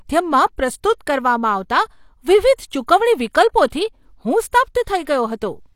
માધ્યમમાં પ્રસ્તુત કરવામાં આવતા વિવિધ ચુકવણી વિકલ્પોથી હું સ્તબ્ધ થઈ ગયો હતો.